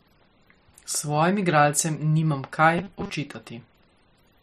Svojim igralcem nimam kaj očitati.